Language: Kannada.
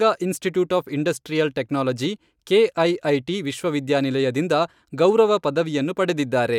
Institute of industrial technology, KIIT, ವಿಶ್ವವಿದ್ಯಾನಿಲಯದಿಂದ ಗೌರವ ಪದವಿಯನ್ನು ಪಡೆದಿದ್ದಾರೆ.